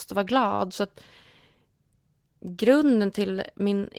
vara glad. Så att grunden till min